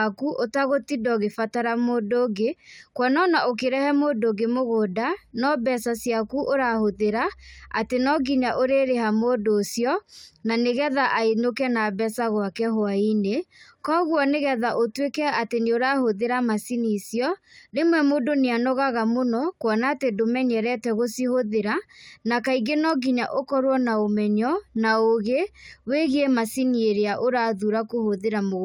waku, ũtagũtinda ũgĩbatara mũndũ ũngĩ, kuona ona ũkĩrehe mũndũ ũngĩ mũgũnda, no mbeca ciaku ũrahtũhĩra, atĩ no nginya ũrĩrĩha mũndũ ũcio, na nĩgetha ainũke na mbeca gwake hwainĩ. Kũguo nĩgetha ũtuĩke atĩ nĩ ũrahtũhĩra macini icio, rĩmwe mũndũ nĩ anogaga mũno, kuona atĩ ndũmenyerete gũcihtũhĩra, na kaingĩ no nginya ũkorwo na ũmenyo, na ũgĩ wĩgiĩ macini ĩrĩa ũrathura kũhũthĩra